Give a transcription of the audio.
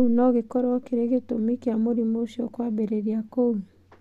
nogĩkorwo kĩrĩ gĩtũmi kĩa mũrimũ ũcio kwambĩrĩria kũu.